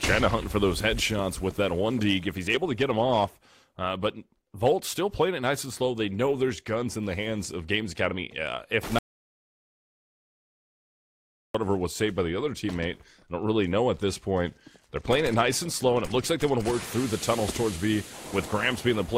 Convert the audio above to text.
trying to hunt for those headshots with that one Deagle if he's able to get him off. Uh, but Vault still playing it nice and slow. They know there's guns in the hands of Games Academy, uh, if not whatever was saved by the other teammate. I don't really know at this point. They're playing it nice and slow, and it looks like they want to work through the tunnels towards B, with Gramps being the